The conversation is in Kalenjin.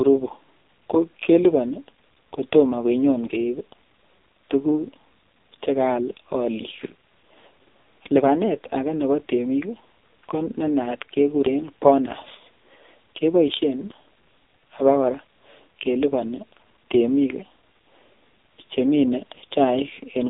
ko keliboni kotomo konyoon keib iih tuguuk chekaal oliik, libaneet age nebo temiik iih ko nenaat kegureen bonus, keboishen abakora keliboni temiik chemine chaik en